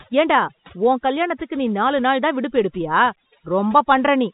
ஏன்டா உன் கல்யாணத்துக்கு நீ நாலு நாள் தான் விடுப்பு எடுப்பியா? ரொம்ப பண்ற நீ.